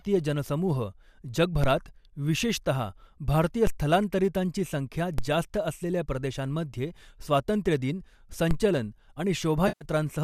जनसमूह जगभरात, विशेषत भारतीय स्थलांतरितांची संख्या जास्त असलेल्या प्रदेशांमध्ये, स्वातंत्र्य दिन संचलन आणि शोभायात्रांसह